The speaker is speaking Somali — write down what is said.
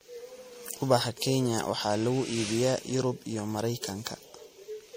Ubaxa Kenya waxa lagu iibiyaa Yurub iyo Maraykanka.